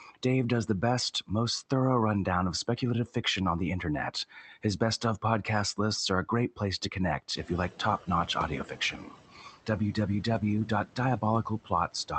Dave does the best, most thorough rundown of speculative fiction on the internet. His best of podcast lists are a great place to connect if you like top notch audio fiction. www.diabolicalplots.com.